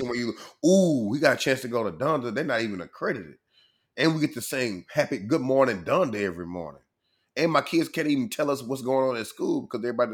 when you. Ooh, we got a chance to go to Donda. They're not even accredited, and we get to sing "Happy Good Morning Donda" every morning. And my kids can't even tell us what's going on at school because they're about